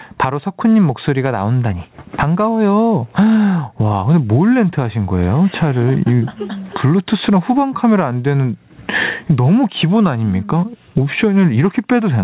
바로 석훈님 목소리가 나온다니 반가워요. 와, 근데 뭘 렌트하신 거예요? 차를 이 블루투스랑 후방 카메라 안 되는 너무 기본 아닙니까? 옵션을 이렇게 빼도